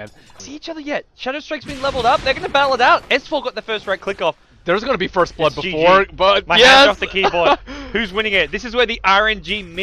see each other yet. Shadow Strike's been leveled up. They're going to battle it out. S4 got the first right click off. There's going to be first blood it's before, GG. but My yes! hands off the keyboard. who's winning it. This is where the RNG